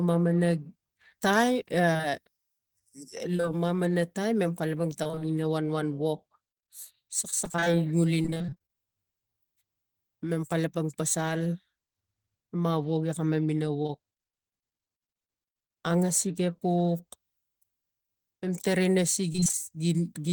mamang taim lo amamana taim mam kalapang tau ina wanwan wok sakakai gulina mem kalapang pasal ma wokek akamana ina wok angasik e kuk mem tere nasigis gi